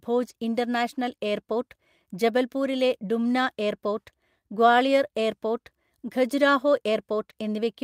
Bhoj international airport, ജബൽപൂരിലെ Dumna airport, Gwalior airport, Khajuraho airport എന്നിവയ്ക്കും